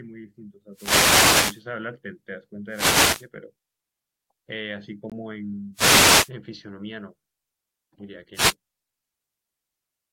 muy distinto. O sea, tú apenas la escuchas hablar, te, te das cuenta de la diferencia, pero eh, así como en, en fisionomía, no, diría que no.